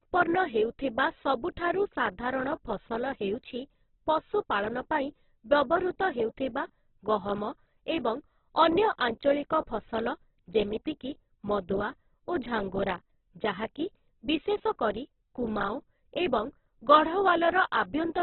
ଉତ୍ପନ୍ନ ହେଉଥିବା ସବୁଠାରୁ ସାଧାରଣ ଫସଲ ହେଉଛି ପଶୁ ପାଳନ ପାଇଁ ବ୍ୟବହୃତ ହେଉଥିବା ଗହମ ଏବଂ ଅନ୍ୟ ଆଞ୍ଚଳିକ ଫସଲ ଯେମିତିକି ମଦୁଆ ଓ ଝାଙ୍ଗୋରା । ଯାହାକି ବିଶେଷ କରି କୁମାଓଁ ଏବଂ ଗଢ଼ୱାଲର ଆଭ୍ୟନ୍ତରୀଣ